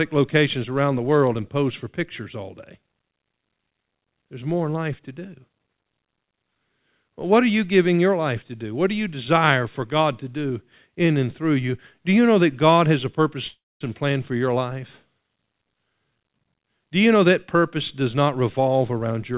locations around the world and pose for pictures all day. There's more life to do. Well, what are you giving your life to do? What do you desire for God to do in and through you? Do you know that God has a purpose and plan for your life? Do you know that purpose does not revolve around your